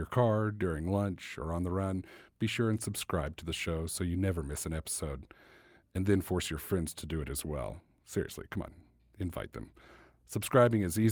car, during lunch, or on the run, be sure and subscribe to the show so you never miss an episode. And then force your friends to do it as well. Seriously, come on, invite them. Subscribing is